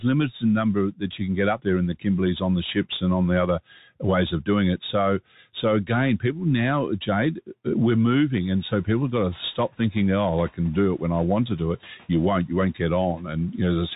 limited number that you can get up there in the Kimberleys on the ships and on the other ways of doing it. So so again, people now, Jade, uh, we're moving, and so people have got to stop thinking, oh, I can do it when I want to do it. You won't. You won't get on. And you know, as I said